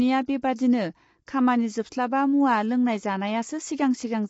बेबादिनो खामानि जोबस्लाबा मुवा लोंनाय जानायासो सिगां सिगां